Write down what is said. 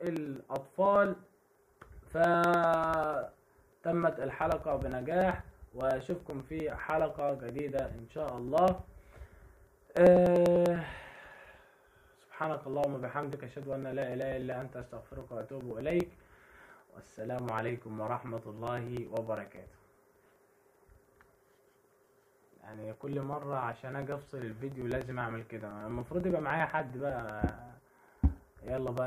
الأطفال فتمت الحلقة بنجاح وأشوفكم في حلقة جديدة إن شاء الله آه، سبحانك اللهم وبحمدك أشهد أن لا إله إلا أنت أستغفرك وأتوب إليك والسلام عليكم ورحمة الله وبركاته يعني كل مرة عشان أجي أفصل الفيديو لازم أعمل كده المفروض يبقى معايا حد بقى يلا بقى